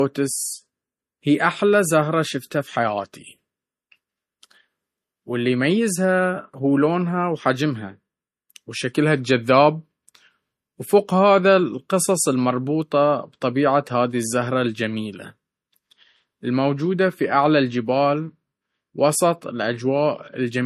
اللوتس هي احلى زهرة شفتها في حياتي واللي يميزها هو لونها وحجمها وشكلها الجذاب وفوق هذا القصص المربوطة بطبيعة هذا الزهرة الجميلة الموجودة في اعلى الجبال ووسط الأجواء